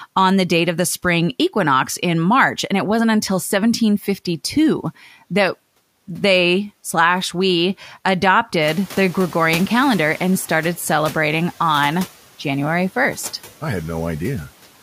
on the date of the spring equinox in March, and it wasn't until 1752 that they slash we adopted the Gregorian calendar and started celebrating on January 1st. I had no idea.